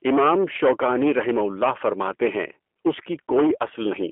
امام شوکانی رحمہ اللہ فرماتے ہین اس کی کوئی اصل نہیں۔